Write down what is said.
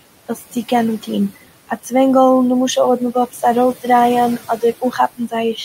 עס צו קענען טוהן. א צווענגל, נמשל אויב מ'וויל עפעס ארויסדרייען אדער אנכאפן זייער